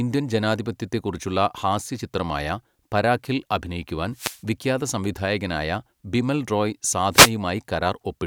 Indian ജനാധിപത്യത്തെക്കുറിച്ചുള്ള ഹാസ്യചിത്രമായ 'പരാഖിൽ' അഭിനയിക്കുവാൻ വിഖ്യാതസംവിധായകനായ ബിമൽ റോയ് സാധനയുമായി കരാർ ഒപ്പിട്ടു.